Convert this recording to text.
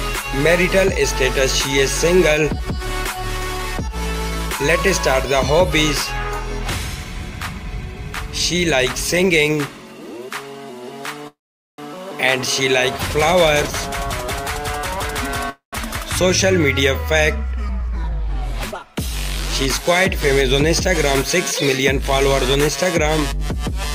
marital status she is single Let us start the hobbies. She likes singing and she likes flowers. Social media fact. She's quite famous on Instagram, 6 million followers on Instagram.